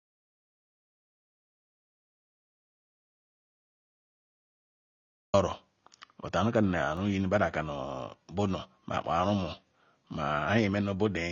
oro but aru kuyem negimbeda aka nabadu ma ruu ma ntam nogma na badue